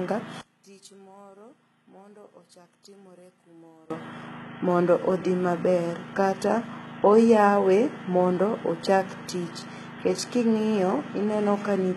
tich moro mondo ochak timore kumoro mondo odhi maber kata oyawe mondo ochak tich. Kech king'iyo ineno ka